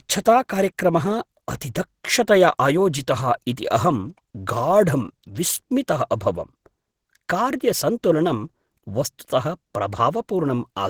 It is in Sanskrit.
स्वच्छताकार्यक्रमः अतिदक्षतया आयोजितः इति अहं गाढं विस्मितः अभवम्, कार्यसन्तुलनं वस्तुतः प्रभावपूर्णम्